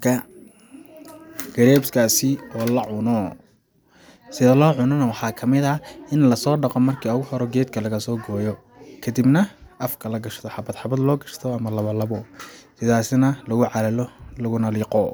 grapes kaasi oo la cuno .Sida loo cuno na waxaa kamid ah in lasoo dhaqo marka ugu hore geedka lagasoo gooyo ,kadibna afka la gashto xabad xabad loo gashto ama lawa lawo sidaasi nah lagu calalo laguna liqo.